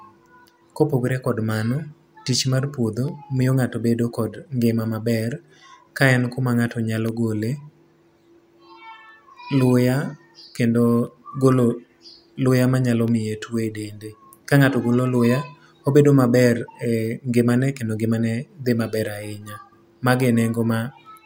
Kopogore kod mano, tich mar puodho miyo ngáto bedo kod ngima maber, ka en kuma ngáto nyalo gole luya kendo golo luya manyalo miye two e dende. Ka ngáto golo luya, obedo maber e ngimane, kendo ngimane dhi maber ahinya. Mago e nengo ma